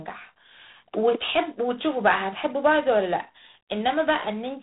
بتنجح وتحب وتشوفوا بقى هتحبوا بعض ولا لا انما بقى ان انت